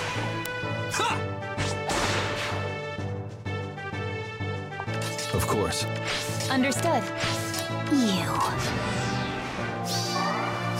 Ha! Of course. Understood. You.